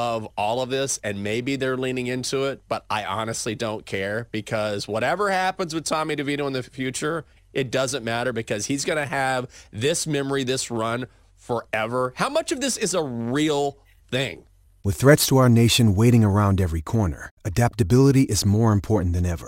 love all of this, and maybe they're leaning into it, but I honestly don't care because whatever happens with Tommy DeVito in the future, it doesn't matter because he's going to have this memory, this run forever. How much of this is a real thing? With threats to our nation waiting around every corner, adaptability is more important than ever.